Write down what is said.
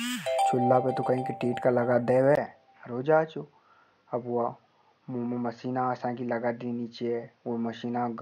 ऐसी मशीना लगा दी जे तातो